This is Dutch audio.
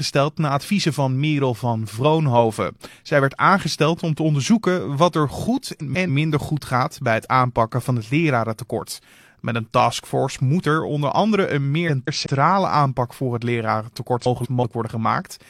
ingesteld na adviezen van Merel van Vroonhoven. Zij werd aangesteld om te onderzoeken wat er goed en minder goed gaat bij het aanpakken van het lerarentekort. Met een taskforce moet er onder andere een meer centrale aanpak voor het lerarentekort mogelijk worden gemaakt.